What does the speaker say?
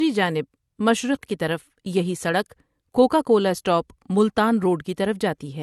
جانب مشرق کی طرف یہی سڑک Coca Cola stop Multan road کی طرف جاتی ہے ۔